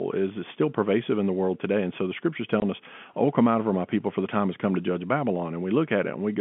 is, is still pervasive in the world today. And so the scripture's telling us, "Oh, come out of her, my people, for the time has come to judge Babylon." And we look at it and we